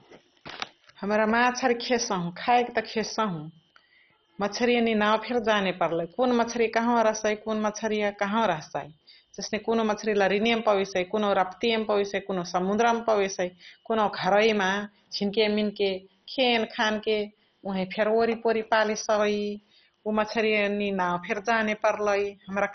हमरा माछरी खेसहु खायाक त खेसहु मछिरिनी नाउ फेरी जाने पर्लइ । कुन माछरिया कहाँवा रहसइ कुन माछरिया कहाँवा रहसइ जनसे कुन माछरिया लरैनी मा पवेसै, कुन राप्ती मा पवेसै, कुन समुन्दर मा पवेसै, कुनुहु घरवे मा झिन्के मिन्के खेन खान्के ओहोवही फेरी ओरिपोरी पाल सै । उवा माछरिया नि नाउ फेरी जाने पर्लइ हमरा